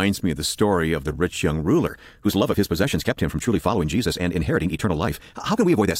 reminds me of the story of the rich young ruler, whose love of his possessions kept him from truly following Jesus and inheriting eternal life. How can we avoid that